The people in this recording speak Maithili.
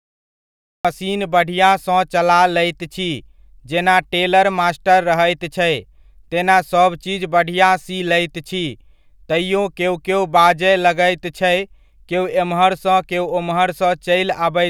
मशीन बढ़ीआँ सँ चला लैत छी जेना टेलर मास्टर रहैत छै, तेना सभचीज बढ़िआँ सी लैत छी, तैओ केओ केओ बाजय लागैत छै, केओ एम्हरसँ केओ ओम्हरसँ चलि आबैत